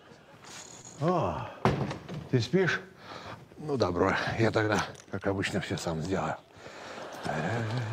О, ты спишь? Ну, добро. Я тогда, как обычно, все сам сделаю.